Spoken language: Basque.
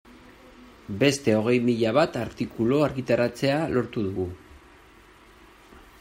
Beste hogei mila bat artikulu argitaratzea lortu dugu.